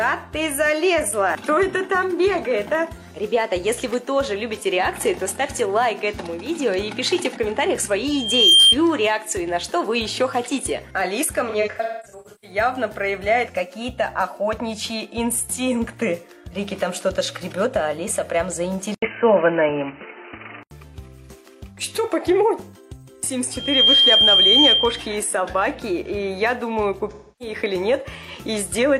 ты залезла? Кто это там бегает, а? Ребята, если вы тоже любите реакции, то ставьте лайк этому видео и пишите в комментариях свои идеи, чью реакцию и на что вы еще хотите. Алиска, мне кажется, уже явно проявляет какие-то охотничьи инстинкты. Рики там что-то шкребет, а Алиса прям заинтересована им. Что, покемон? 74 вышли обновления «Кошки и собаки», и я думаю, купить их или нет, и сделать